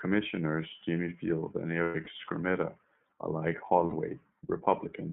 Commissioners Jimmy Field and Eric Skrmetta are, like Holloway, Republican.